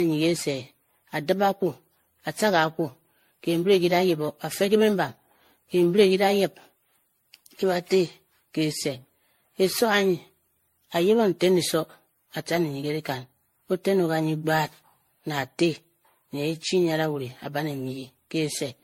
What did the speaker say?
ne nyi ke se a dip akwu atcage akwu, kembire ki da yip or a fe ke bembam, kembire kida yip ki ba te kese. eso anyi a yibing nten eso a tca ne nyi ke dikan, o ten o kanyi gbaad ne a te, ne e chi nyi a da wure a ba ne nyi ke se.